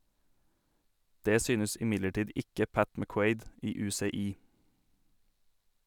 Det synes imidlertid ikke Pat McQuaid i UCI.